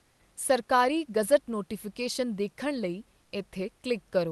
ਸਰਕਾਰੀ gazette notification ਵੇਖਣ ਲਈ ਇਥੇ ਕਲਿੱਕ ਕਰੋ